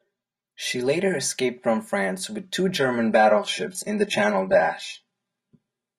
She later escaped from France with two other German battleships in the Channel Dash.